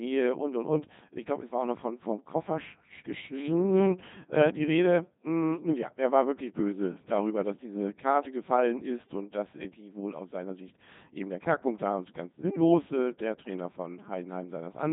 gehe und und und. Ich glaube, es war auch noch von vom Kopf Koffer äh, die Rede Mm, nun ja, er war wirklich böse darüber, dass diese Karte gefallen ist und dass er die wohl aus seiner Sicht eben der Knackpunkt war und ganz sinnlos. Äh, der Trainer von Heidenheim sah das